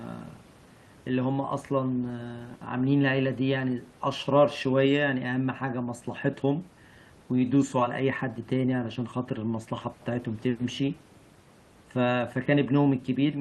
اللي هم اصلا آه، عاملين العيله دي يعني اشرار شويه يعني اهم حاجه مصلحتهم ويدوسوا على اي حد تاني علشان خاطر المصلحه بتاعتهم تمشي ف... فكان ابنهم الكبير